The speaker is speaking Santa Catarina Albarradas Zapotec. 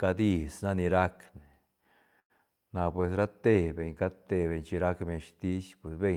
cad is nac ni racne na pues ra te beñ cat te beñ chirac beñ stiis beñ